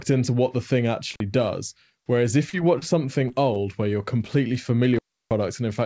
into what the thing actually does. Whereas if you watch something old where you're completely familiar product and in fact